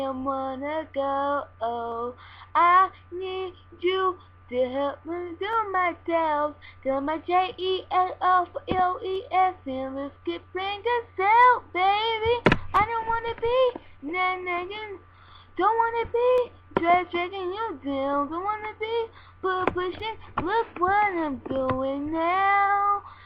him wanna go. Oh, I need you to help me do myself. Do my J E L O for L E S and let's get bring us out, baby. I don't wanna be nagging. Don't wanna be just dragging you down. Don't wanna be pushing. Look what I'm doing now.